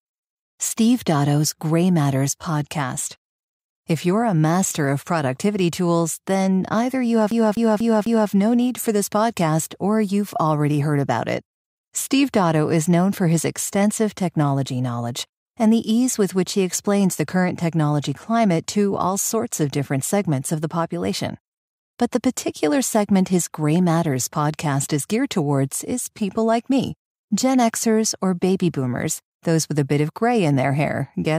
Steve Dotto's Gray Matters podcast. If you're a master of productivity tools, then either you have no need for this podcast or you've already heard about it. Steve Dotto is known for his extensive technology knowledge and the ease with which he explains the current technology climate to all sorts of different segments of the population. But the particular segment his Gray Matters podcast is geared towards is people like me, Gen Xers or baby boomers, those with a bit of gray in their hair, get